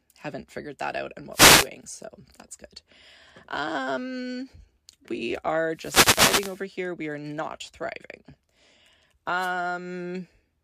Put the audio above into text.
haven't figured that out and what we're doing. So that's good. Um, we are just surviving over here. We are not thriving. Um,